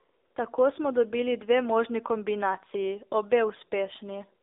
Tako smo dobili dve možni kombinaciji, obe uspešni!